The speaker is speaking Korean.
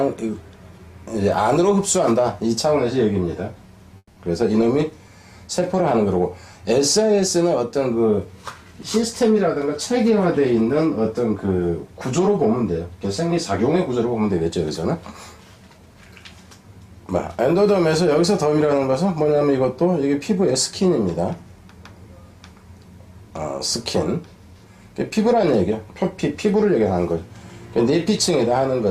이제 안으로 흡수한다. 이 차원에서 여기입니다. 그래서 이놈이 세포를 하는 거고 SIS는 어떤 그 시스템이라든가 체계화되어 있는 어떤 그 구조로 보면 돼요. 그러니까 생리작용의 구조로 보면 되겠죠, 여기서는. 엔도덤에서 여기서 덤이라는 것은 뭐냐면 이것도 이게 피부의 스킨입니다. 어, 스킨. 피부라는 얘기야. 표피, 피부를 얘기하는 거죠. 내피층이다 하는